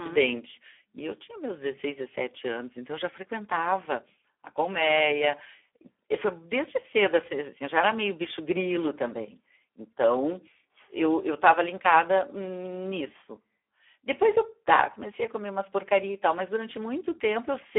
Ocidente. E eu tinha meus 16, 17 anos, então eu já frequentava a colmeia. Foi desde cedo, assim, assim, eu já era meio bicho grilo também. Então, eu, eu linkada nisso. Depois eu, tá, comecei a comer umas porcaria e tal, mas durante muito tempo eu